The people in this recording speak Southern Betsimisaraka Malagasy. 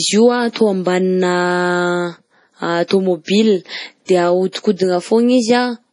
izy io anh atao ambininà tômôbila de ahodinkodigna foagna izy anh